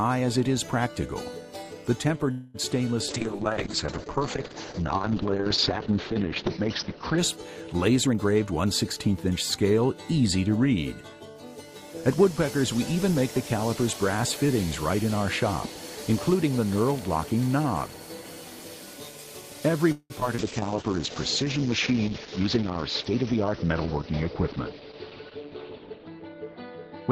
eye as it is practical. The tempered stainless steel legs have a perfect, non glare satin finish that makes the crisp, laser engraved 1 16 inch scale easy to read. At Woodpeckers, we even make the caliper's brass fittings right in our shop including the knurled blocking knob. Every part of the caliper is precision machined using our state-of-the-art metalworking equipment.